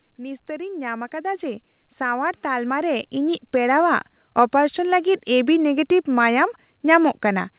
ᱱᱤᱥᱛᱟᱹᱨᱤᱧ ᱧᱟᱢ ᱟᱠᱟᱫᱟ ᱡᱮ ᱥᱟᱶᱟᱨ ᱛᱟᱞᱢᱟ ᱨᱮ ᱤᱧᱤᱡ ᱯᱮᱲᱟᱣᱟᱜ ᱚᱯᱟᱨᱮᱥᱚᱱ ᱞᱟᱹᱜᱤᱫ ᱮᱵᱤ ᱱᱮᱜᱮᱴᱤᱷ ᱢᱟᱭᱟᱢ ᱧᱟᱢᱚᱜ ᱠᱟᱱᱟ